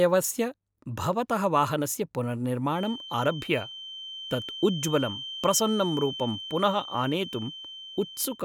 निरवयवस्य भवतः वाहनस्य पुनर्निर्माणम् आरभ्य तत् उज्ज्वलं, प्रसन्नं रूपं पुनः आनेतुं उत्सुकः